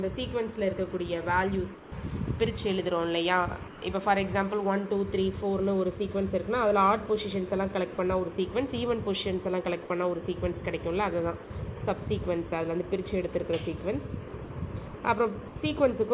இந்த சீக்வன்ஸில் இருக்கக்கூடிய வேல்யூஸ் பிரித்து எழுதுகிறோம் இல்லையா இப்போ for example one two three ஃபோர்னு ஒரு சீக்வன்ஸ் இருக்குன்னா அதில் ஆட் பொசிஷன்ஸ் எல்லாம் கலெக்ட் பண்ணால் ஒரு சீக்வன்ஸ் ஈவன் பொசிஷன்ஸ் எல்லாம் கலெக்ட் பண்ணால் ஒரு சீக்வன்ஸ் கிடைக்கும்ல அதுதான் சப் சீக்வன்ஸ் அதில் வந்து பிரித்து எடுத்துருக்கிற சீக்வன்ஸ் அப்புறம் சீக்வன்ஸுக்கும்